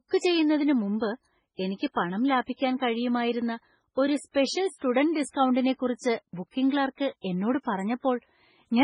book ചെയ്യുന്നതിന് മുമ്പ് എനിക്ക് പണം ലാഭിക്കാൻ കഴിയുമായിരുന്ന ഒരു സ്പെഷ്യൽ സ്റ്റുഡന്റ് ഡിസ്‌ക്കൗണ്ടിനെക്കുറിച്ച് ബുക്കിംഗ് ക്ലാർക്ക് എന്നോട് പറഞ്ഞപ്പോൾ ഞാൻ